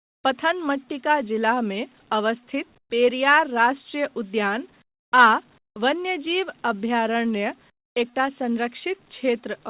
पथनमथिट्टा जिलामे अवस्थित पेरियार राष्ट्रीय उद्यान आ वन्यजीव अभयारण्य एकटा संरक्षित क्षेत्र